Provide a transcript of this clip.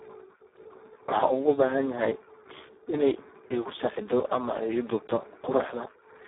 Waxan oga bahan yahay ama an karaba iney ii dubto quruxda